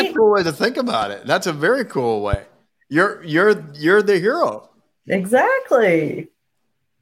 a cool way to think about it. That's a very cool way. You're you're you're the hero. Exactly.